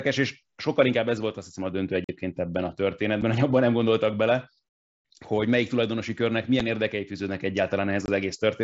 és sokkal inkább ez volt azt hiszem a döntő egyébként ebben a történetben, hogy abban nem gondoltak bele, hogy melyik tulajdonosi körnek milyen érdekei fűződnek egyáltalán ehhez az egész történethez,